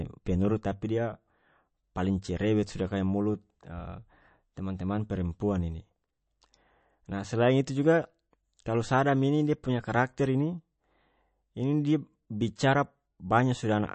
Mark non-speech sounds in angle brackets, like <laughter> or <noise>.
penurut tapi dia paling cerewet sudah kaya mulut <hesitation> teman-teman perempuan ini nah selain itu juga kalu sadam ini dia punya karakter ini- ini dia bicara banya sudah